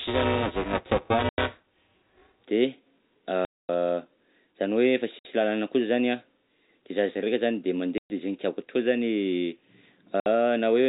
si zany longany zay raha tiako ohanina, de, zany ho efa sisy lalana koa zany an, de za raika zany de mandeha de zegny tiako atao zany, na hoe